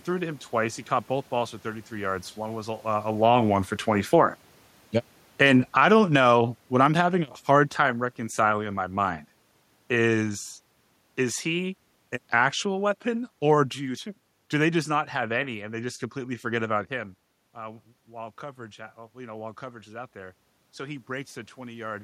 threw to him twice. He caught both balls for 33 yards. One was a, uh, a long one for 24. Yep. And I don't know what I'm having a hard time reconciling in my mind is is he an actual weapon or do you, do they just not have any and they just completely forget about him uh, while coverage uh, you know while coverage is out there so he breaks a 20 yard